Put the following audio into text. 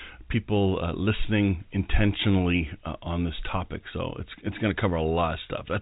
people uh, listening intentionally uh, on this topic. So it's it's going to cover a lot of stuff. That,